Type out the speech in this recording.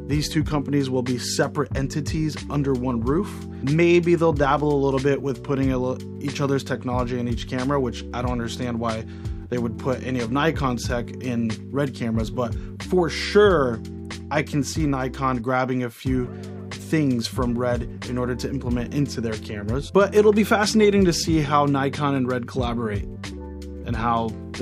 these two companies will be separate entities under one roof. Maybe they'll dabble a little bit with putting each other's technology in each camera, which I don't understand why they would put any of Nikon's tech in red cameras, but for sure, I can see Nikon grabbing a few things from Red in order to implement into their cameras, but it'll be fascinating to see how Nikon and Red collaborate and how they